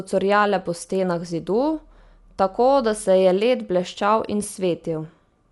curljale po stenah Zidu, tako da se je led bleščal in svetil.